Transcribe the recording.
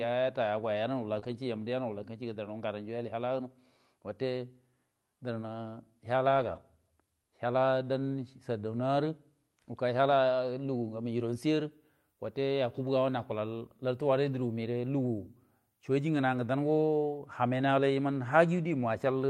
yatawo gowa yanundu lakaciya lakkaciya yidaga ngadan yel yi haba dirann hala nga hala dan sardauna mori uka hela lugun ngamu ironsi yen ye yakubu gawon ikalange larti waranga naure lugu soji ngena ge danwo hamaini yumai hage yo dimu ecal liwo